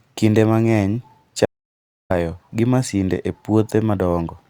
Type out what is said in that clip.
Kinde mang'eny, cham ikayo gi masinde e puothe madongo.